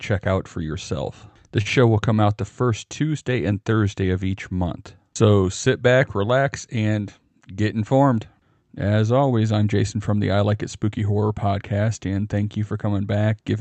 check out for yourself. The show will come out the first Tuesday and Thursday of each month. So sit back, relax, and get informed. As always, I'm Jason from the I Like It Spooky Horror Podcast, and thank you for coming back, giving